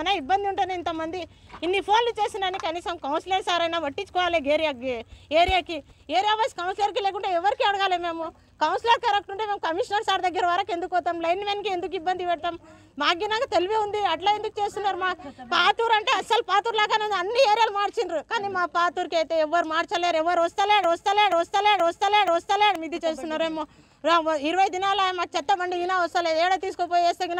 ఇబ్బంది ఉంటుంది ఇంతమంది ఇన్ని ఫోన్లు చేసినాను కనీసం కౌన్సిలర్ సార్ అయినా పట్టించుకోవాలి ఏరియా ఏరియాకి ఏరియా వైజ్ కౌన్సిలర్కి లేకుంటే ఎవరికి అడగాలి మేము కౌన్సిలర్ కరెక్ట్ ఉంటే మేము కమిషనర్ సార్ దగ్గర వరకు ఎందుకు పోతాం లైన్ మెన్కి ఎందుకు ఇబ్బంది పెడతాం నాకు తెలివి ఉంది అట్లా ఎందుకు చేస్తున్నారు మా పాతూరు అంటే అస్సలు పాతూరు లాగానే అన్ని ఏరియాలు మార్చిండ్రు కానీ మా పాతూరుకి అయితే ఎవరు మార్చలేరు ఎవరు వస్తలేరు ఇది చేస్తున్నారేమో ఇరవై దినాలు ఆమె చెత్త బండి వినా వస్తలేదు ఏడ తీసుకుపోయి వేస్తే గినా